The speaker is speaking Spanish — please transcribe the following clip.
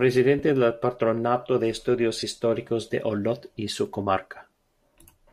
presidente del patronato de Estudios Históricos de Olot y de su comarca.